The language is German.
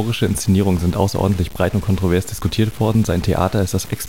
Chorische Inszenierungen sind außerordentlich breit und kontrovers diskutiert worden. Sein Theater ist das